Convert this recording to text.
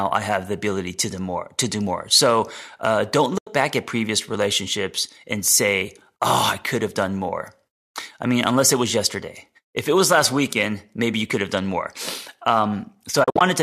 I have the ability to do more. To do more. So uh, don't look back at previous relationships and say, "Oh, I could have done more." I mean, unless it was yesterday if it was last weekend, maybe you could have done more. Um, so I wanted to